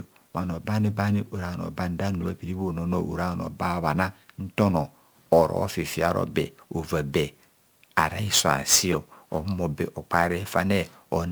bhanor bani bani ora bhano ban da nnor bha piri bhunono ora bhanor ba bha bhana nta onor oro ofifia ara obe ova be ara hiso asio ohumor be okpare refane ona